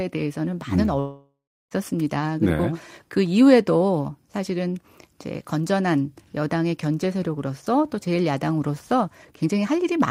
대해서는 많은 음. 있었습니다. 그리고 네. 그 이후에도 사실은 이제 건전한 여당의 견제 세력으로서 또 제일 야당으로서 굉장히 할 일이